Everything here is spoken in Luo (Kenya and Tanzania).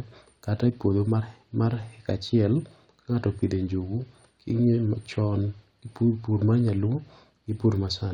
kata e puodho mar hecta achiel ka ngato opidho e njugu ing'iyo chon pur mar nya luo gi pur ma sani.